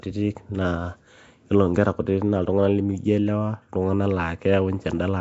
kutitik naa iyiolo inkera kutitik naa iltung'anak lemejielewa iltung'anak naa keyau ninche endala